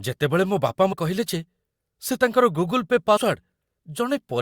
ଯେତେବେଳେ ମୋ ବାପା କହିଲେ ଯେ ସେ ତାଙ୍କର ଗୁଗୁଲ୍ ପେ' ପାସ୍‌ୱାର୍ଡ ଜଣେ